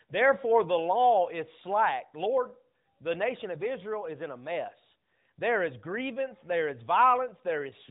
Therefore, the law is slack. Lord, the nation of Israel is in a mess. There is grievance, there is violence, there is